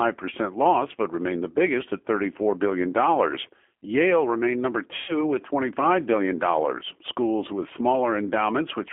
5% loss but remained the biggest at $34 billion. Yale remained number two with $25 billion. Schools with smaller endowments, which